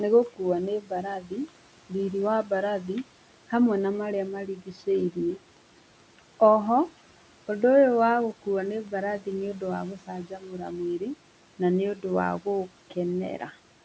nĩgũkuo nĩ mbarathi, riri wa mbarathi hamwe na marĩa marigĩcirie. Oho ũndũ ũyũ wa gũkuo nĩ mbarathi nĩ ũndũ wa gũcanjamũra mwĩrĩ na nĩ ũndũ wa gũũkenera.